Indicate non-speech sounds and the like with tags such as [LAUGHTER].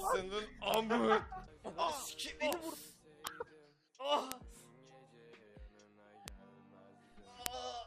Anasının amı. [LAUGHS] Ah sikim beni vur. Ah. ah.